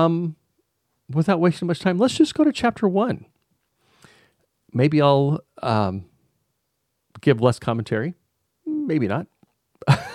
um, without wasting much time, let's just go to chapter one. Maybe I'll um, give less commentary. Maybe not.